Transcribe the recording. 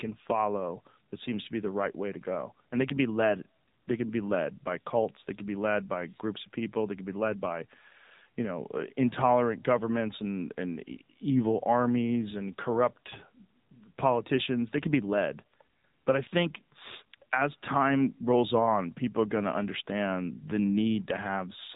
can follow that seems to be the right way to go and they can be led they can be led by cults they can be led by groups of people they can be led by you know uh, intolerant governments and and evil armies and corrupt politicians they can be led but I think as time rolls on, people are going to understand the need to have